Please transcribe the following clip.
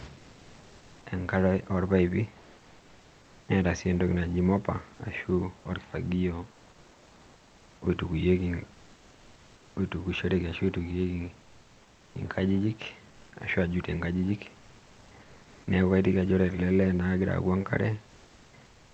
enkare orpaipi neeta sii entoki naji moper ashu orkifagio oitukishoreki ashu oitukieki nkajijik ashu ojutieki nkajijik neeku aiteki ajo ore ele Lee naa kegira aoku enkare